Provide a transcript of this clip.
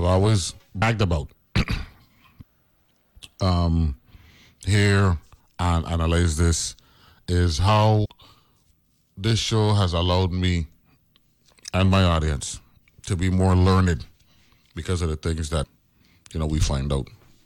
always bragged about um, here and analyze this is how this show has allowed me and my audience to be more learned because of the things that you know we find out